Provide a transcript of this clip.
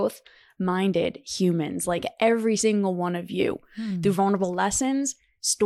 minded humans, like every single one of you, hmm. through vulnerable lessons,